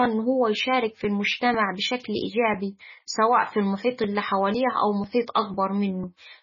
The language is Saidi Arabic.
إن هوه يشارك في المجتمع بشكل إيجابي سواء في المحيط اللي حواليه أو محيط أكبر منه،